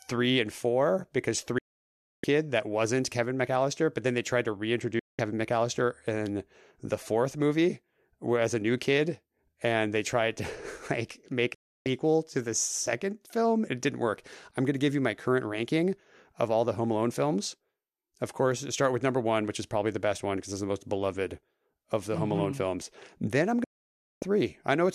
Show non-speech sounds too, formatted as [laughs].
three and four because three kid that wasn't Kevin McAllister, but then they tried to reintroduce Kevin McAllister in the fourth movie as a new kid, and they tried to [laughs] like make sequel to the second film. It didn't work. I'm going to give you my current ranking of all the Home Alone films. Of course, start with number one, which is probably the best one because it's the most beloved of the mm-hmm. Home Alone mm-hmm. films. Then I'm going three. I know it's